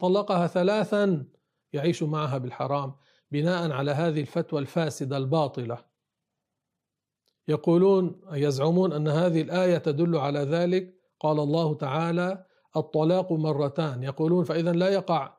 طلقها ثلاثا يعيش معها بالحرام بناء على هذه الفتوى الفاسدة الباطلة يقولون يزعمون أن هذه الآية تدل على ذلك قال الله تعالى الطلاق مرتان يقولون فإذا لا يقع